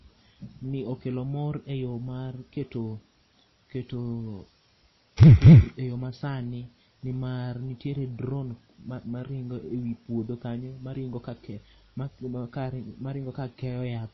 ni okelo mor e yo mar keto, keto e yoo masani, nimar nitiere drone maringo ewi puodho kanyo maringo ka keyo yath